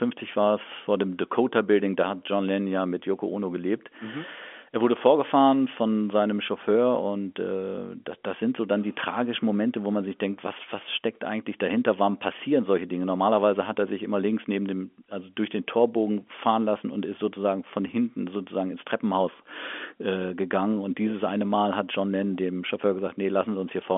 Uhr war es vor dem Dakota Building, da hat John Lennon ja mit Yoko Ono gelebt. Mhm. Er wurde vorgefahren von seinem Chauffeur und äh, das, das sind so dann die tragischen Momente, wo man sich denkt, was, was steckt eigentlich dahinter? Warum passieren solche Dinge? Normalerweise hat er sich immer links neben dem, also durch den Torbogen fahren lassen und ist sozusagen von hinten sozusagen ins Treppenhaus äh, gegangen. Und dieses eine Mal hat John Lennon dem Chauffeur gesagt, nee, lassen Sie uns hier vorne